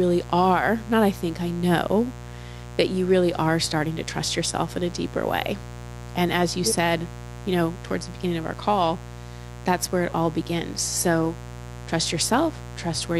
really are, not I think, I know that you really are starting to trust yourself in a deeper way. And as you yeah. said, you know, towards the beginning of our call, that's where it all begins. So trust yourself, trust where